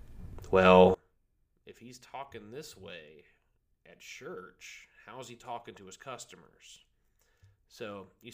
well, if he's talking this way at church, how's he talking to his customers? So you